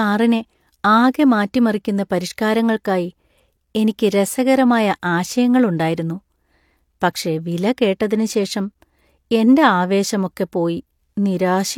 കാറിനെ ആകെ മാറ്റിമറിക്കുന്ന പരിഷ്കാരങ്ങൾക്കായി എനിക്ക് രസകരമായ ആശയങ്ങൾ ഉണ്ടായിരുന്നു, പക്ഷേ വില കേട്ടതിനുശേഷം, എന്‍റെ ആവേശമൊക്കെ പോയി നിരാശയായി